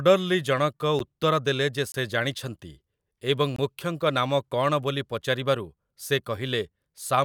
orderly ଜଣକ ଉତ୍ତର ଦେଲେ ଯେ ସେ ଜାଣିଛନ୍ତି, ଏବଂ ମୁଖ୍ୟଙ୍କ ନାମ କ'ଣ ବୋଲି ପଚାରିବାରୁ ସେ କହିଲେ, "ସାମ୍